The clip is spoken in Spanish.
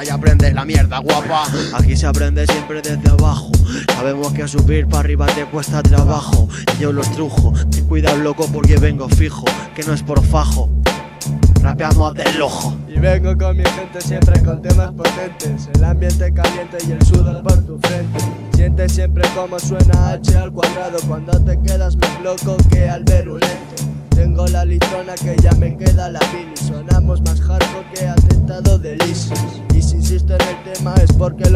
y aprende la mierda guapa. Aquí se aprende siempre desde abajo. Sabemos que a subir para arriba te cuesta trabajo. Y yo los trujo, ten cuidado loco porque vengo fijo, que no es por fajo. Rapeamos del ojo. Y vengo con mi gente siempre con temas potentes. El ambiente caliente y el sudor por tu frente. Siente siempre como suena H al cuadrado cuando te quedas más loco que al lento que ya me queda la pili Sonamos más hardcore que atentado de ISIS Y si insisto en el tema es porque lo